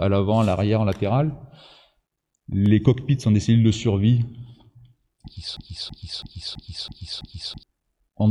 à l'avant, à l'arrière, en latéral, les cockpits sont des cellules de survie qui sont